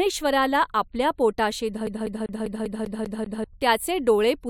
विघ्नेश्वराला आपल्या पोटाशी धरून त्याचे डोळे